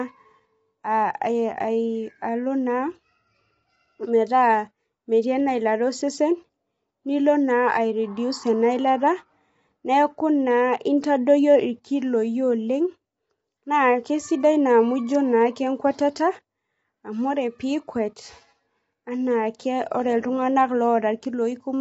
alo na metaa metii enailata osesen nilo na ai reduce enailata neaku naa intadoyio nkiloi oleng na kesidai amu ijo ake enkwatata amu ore pikwet anaake ore ltunganak oata nkiloi kumok